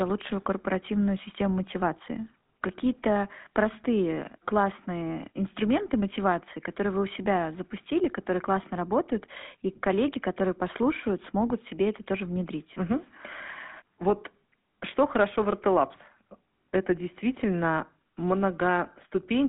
лучшую корпоративную систему мотивации. Какие-то простые, классные инструменты мотивации, которые вы у себя запустили, которые классно работают, и коллеги, которые послушают, смогут себе это тоже внедрить. Угу. Вот что хорошо в Артелапс? Это действительно многоступенчатая,